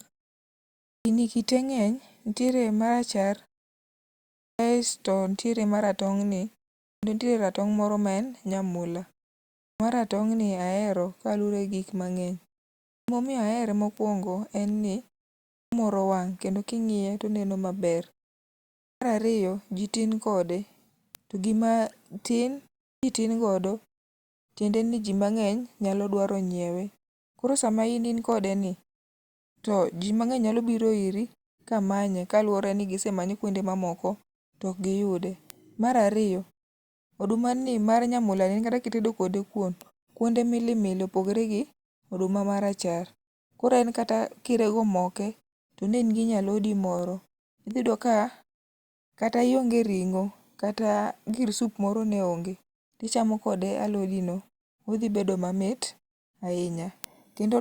Gini kite ng'any, nitiere marachar, kasto nitiere maratong' ni kendo nitie ratong' moro maen nyamula. To maratong'ni ahero kaluwore gi gik mang'eny.. Gima omiyo ahere, omoro wang' kendo ka ing'iye to omoro wang'. Mar ariyo ji tin kode to gima tin, ji tin godo tiende ni ji mang'eny nyalo dwaro nyiewe koro sama in kodeno to ji nyalo biro iri kamanye matiende ni gisemanye kuonde mamoko to ok giyude. Mar ariyo, odumani mar nyamulani en kata kitedo kode kuon, kuonde milimili opogore gi oduma marachar. Koro en kata kirego moke to ne in gi nyalodi moro iyudo ka kata ionge ring'o kata gir sup moro ne onge to ichamo kode alodino. Odhi bedo mamit ahinya kendo